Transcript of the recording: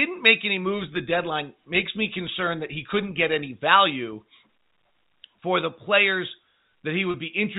didn't make any moves the deadline makes me concerned that he couldn't get any value for the players that he would be interested